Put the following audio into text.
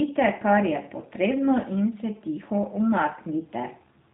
kar je potrebno in se tiho umaknite.